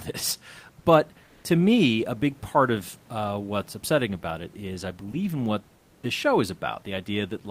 this. But to me, a big part of uh, what's upsetting about it is I believe in what this show is about the idea that